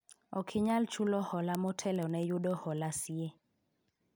ok inyal chulo hola motelo ne yudo hola siye